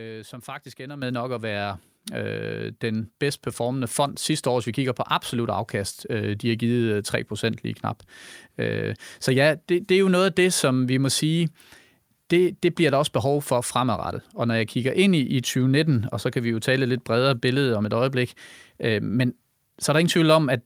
øh, som faktisk ender med nok at være øh, den bedst performende fond sidste år, hvis vi kigger på absolut afkast. Øh, de har givet 3% øh, lige knap. Øh, så ja, det, det er jo noget af det, som vi må sige, øh, det, det bliver der også behov for fremadrettet. Og når jeg kigger ind i, i 2019, og så kan vi jo tale lidt bredere billede om et øjeblik, øh, men så er der ingen tvivl om, at